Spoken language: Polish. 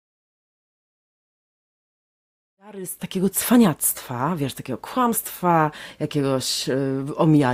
jakikolwiek e, zarys takiego cwaniactwa, wiesz, takiego kłamstwa, jakiegoś e, omijania